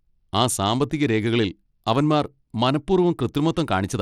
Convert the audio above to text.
ആ സാമ്പത്തിക രേഖകളിൽ അവന്മാർ മനപ്പൂർവ്വം കൃത്രിമത്വം കാണിച്ചതാ.